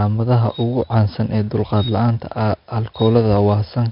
Calaamadaha iyo calaamadaha ugu caansan ee dulqaad la'aanta aalkolada waa sanka